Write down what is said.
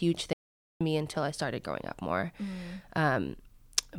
huge me until I started growing up more. Mm. Um,